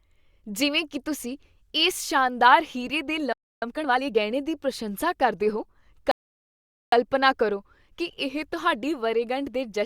ਜਿਵੇਂ ਕੀ ਤੁਸੀਂ ਇਸ ਸ਼ਾਨਦਾਰ ਹੀਰੇ ਦੇ ਲਮਕਣ ਵਾਲੇ ਗਹਿਣੇ ਦੀ ਪ੍ਰਸ਼ੰਸਾ ਕਰਦੇ ਹੋ, ਕਲਪਨਾ ਕਰੋ ਕਿ ਇਹ ਤੁਹਾਡੀ ਵਰ੍ਹੇਗੰਢ ਦੇ